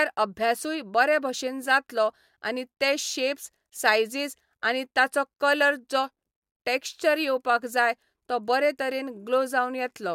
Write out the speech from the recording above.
अभ्यासूय बरे भशेन जातलो आनी ते शेप्स सायजीस आनी ताचो कलर जो टॅक्शचर येवपाक जाय तो बरे तरेन ग्लो जावन येतलो.